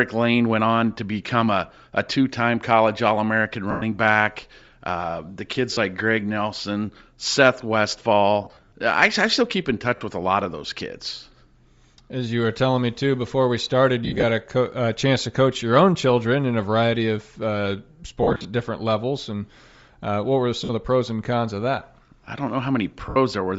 lane went on to become a, a two-time college all-american running back uh, the kids like greg nelson seth westfall I, I still keep in touch with a lot of those kids as you were telling me too before we started, you got a, co- a chance to coach your own children in a variety of uh, sports at different levels. And uh, what were some of the pros and cons of that? I don't know how many pros there were.